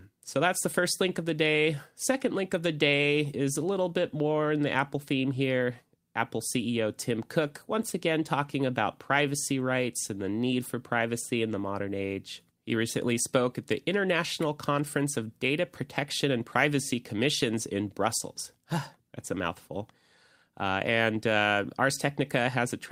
so that's the first link of the day. Second link of the day is a little bit more in the Apple theme here. Apple CEO Tim Cook, once again talking about privacy rights and the need for privacy in the modern age. He recently spoke at the International Conference of Data Protection and Privacy Commissions in Brussels. That's a mouthful. Uh, and uh, Ars Technica has a